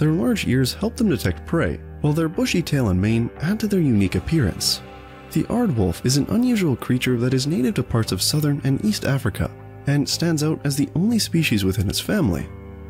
Their large ears help them detect prey, while their bushy tail and mane add to their unique appearance. The aardwolf is an unusual creature that is native to parts of southern and East Africa, and stands out as the only species within its family.